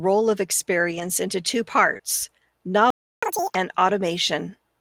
role of experience into two parts: novelty and automation.